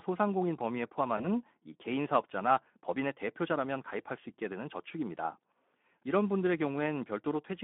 소상공인 범위에 포함하는 이 개인 사업자나 법인의 대표자라면 가입할 수 있게 되는 저축입니다. 이런 분들의 경우엔 별도로